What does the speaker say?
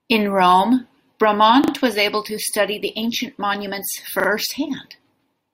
In Rome, Bramante was able to study the ancient monuments firsthand.